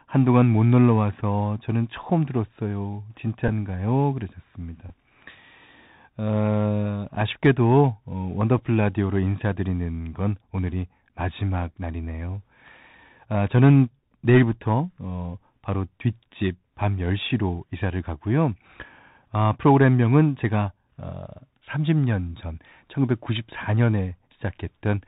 한동안 못 놀러 와서 저는 처음 들었어요. 진짠가요? 그러셨습니다. 아, 어, 아쉽게도 원더풀 라디오로 인사드리는 건 오늘이 마지막 날이네요. 아, 저는 내일부터 어, 바로 뒷집 밤 10시로 이사를 가고요. 아, 프로그램명은 제가 어, 30년 전 1994년에 시작했던